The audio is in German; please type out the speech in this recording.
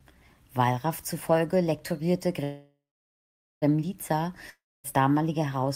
Wallraff zufolge lektorierte Gremliza als damaliger